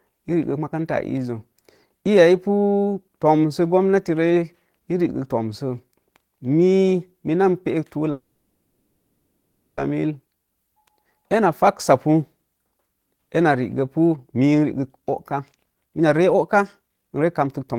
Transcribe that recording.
gik makarantaa isə, iya pu tomso gwannati rei, i riigig tomsə, mee mina n pee tula mil, ee na fax sapu ee na rigəpu, mii n riigig ooka, me na ree ooka, n ree kamtok